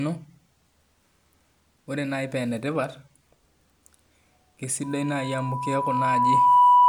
ore naaji paa enetipat kisidai amu